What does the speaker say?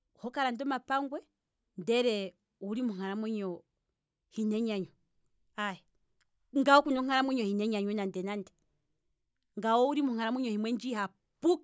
ohokanwa omapangwe shaashi owuna otshimaliwa owuli monkalamwenyo hina enyanyu, aye ngano kuna onkalamwenyo hina enyanyu nande nande, ngano owuli monkalamwenyo himwe ndji hapuka,